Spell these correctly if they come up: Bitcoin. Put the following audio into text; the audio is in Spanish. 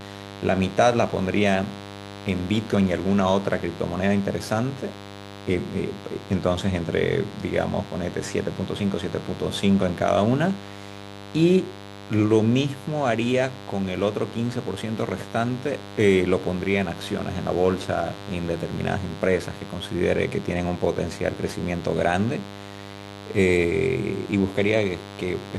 La mitad la pondría en Bitcoin y alguna otra criptomoneda interesante. Eh, eh, entonces entre, digamos, ponete siete siete punto cinco siete punto cinco en cada una. Y lo mismo haría con el otro 15% restante, eh, lo pondría en acciones, en la bolsa, en determinadas empresas que considere que tienen un potencial crecimiento grande eh, y buscaría que, que